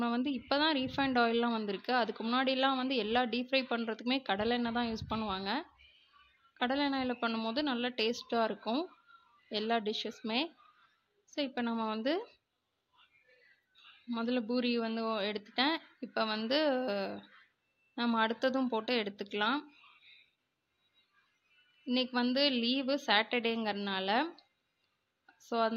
வந்து இப்போ தான் ரீஃபைண்ட் ஆயிலெலாம் வந்திருக்கு அதுக்கு முன்னாடிலாம் வந்து எல்லா டீப் ஃப்ரை பண்ணுறதுக்குமே கடலெண்ணெய் தான் யூஸ் பண்ணுவாங்க கடலெண்ணெயில் பண்ணும்போது நல்லா டேஸ்ட்டாக இருக்கும் எல்லா டிஷ்ஷஸுமே ஸோ இப்போ நம்ம வந்து முதல்ல பூரி வந்து எடுத்துட்டேன் இப்போ வந்து நம்ம அடுத்ததும் போட்டு எடுத்துக்கலாம் இன்றைக்கி வந்து லீவு சாட்டர்டேங்கிறதுனால ஸோ